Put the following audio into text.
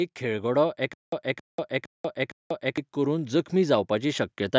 खेळगडो एका करून जखमी जावपाची शक्यताय